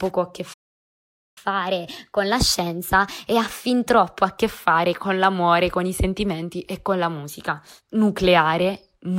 poco a che fare con la scienza e ha fin troppo a che fare con l'amore, con i sentimenti e con la musica. Nucleare,